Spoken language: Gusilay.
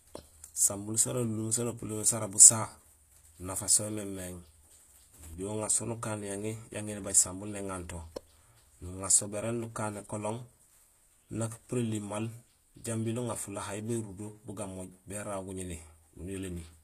Sambuun sara alunlum saan apuréén lo mé sa busaha nafa so yoomé, nujuhé uŋaar so nukaan yaŋi sambuun néŋanto, nuŋaar bénéén nukaan ékolooŋ naak épuréén li maal jambiil uŋaar fulahaay bugamooj baraaw guŋéni